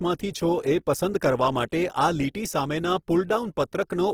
દેશમાંથી છો એ પસંદ કરવા માટે આ લીટી સામેના પુલડાઉન પત્રકનો